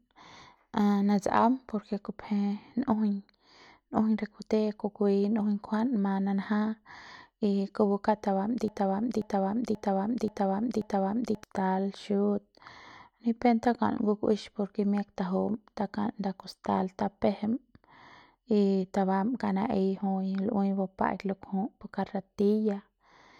a natsam por ke kupje njuiñ njuiñ re kute kukueiñ njuiñ kujuat ma nanja y kupu kaung tabam kustal xut ni pep takal ngukuex por ke miak tajum takal nda kustal tapejem tabam kauk na'i jui lu'ui bupa'aik lukjui pu carretilla